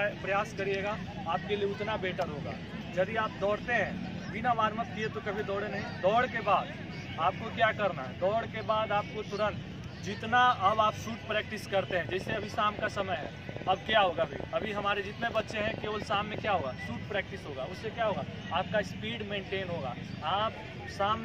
प्रयास करिएगा आपके लिए उतना बेटर होगा यदि आप दौड़ते हैं बिना वार्म किए तो कभी दौड़े नहीं दौड़ के बाद आपको क्या करना है दौड़ के बाद आपको तुरंत जितना अब आप शूट प्रैक्टिस करते हैं जैसे अभी शाम का समय है अब क्या होगा अभी अभी हमारे जितने बच्चे हैं केवल शाम में क्या होगा शूट प्रैक्टिस होगा उससे क्या होगा आपका स्पीड मेंटेन होगा आप शाम